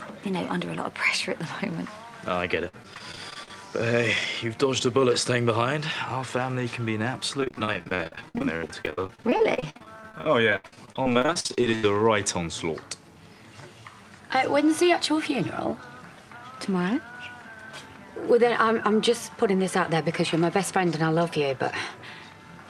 you know, under a lot of pressure at the moment. Oh, I get it. But hey, you've dodged a bullet staying behind. Our family can be an absolute nightmare mm. when they're all together. Really? Oh, yeah. En masse, it is a right onslaught. Uh, when's the actual funeral? Tomorrow. Well, then, I'm, I'm just putting this out there because you're my best friend and I love you, but